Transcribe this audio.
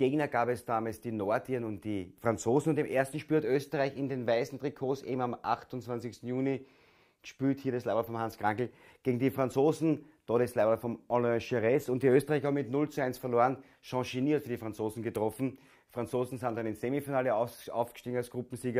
Gegner gab es damals die Nordiren und die Franzosen und im ersten Spiel hat Österreich in den weißen Trikots eben am 28. Juni spielt hier das Leiber von Hans Krankel gegen die Franzosen, da das Leiber von Alain Chérez und die Österreicher haben mit 0 zu 1 verloren. Chanchini hat für die Franzosen getroffen. Die Franzosen sind dann ins Semifinale aufgestiegen als Gruppensieger.